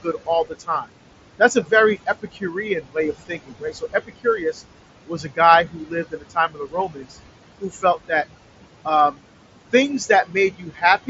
good all the time. That's a very Epicurean way of thinking, right? So Epicurus was a guy who lived in the time of the Romans who felt that um, things that made you happy